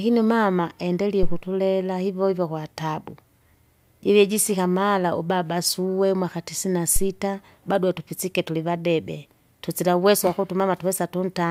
lakini umama endelie ukulela hivohivo kwatabu, jive jisika mara ubaba asuwe umwaka tisina sita, bado tukisike tulivadebe, tulisauweso wakuti umama twesa tuntange,